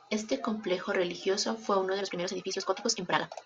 Este complejo religioso fue uno de los primeros edificios góticos en Praga.